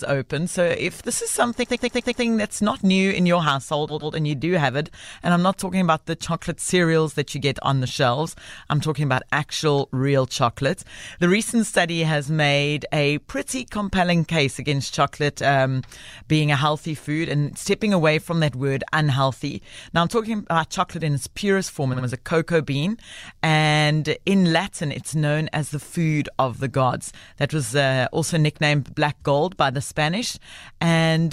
open. So so if this is something that's not new in your household and you do have it, and I'm not talking about the chocolate cereals that you get on the shelves, I'm talking about actual real chocolate. The recent study has made a pretty compelling case against chocolate um, being a healthy food and stepping away from that word unhealthy. Now I'm talking about chocolate in its purest form as a cocoa bean, and in Latin it's known as the food of the gods. That was uh, also nicknamed black gold by the Spanish, and